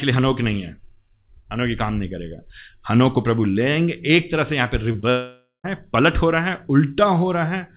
actually हनोक नहीं है हनोक ये काम नहीं करेगा हनोक को प्रभु लेंगे एक तरह से यहाँ पे रिवर्सल है पलट हो रहा है उल्टा हो रहा है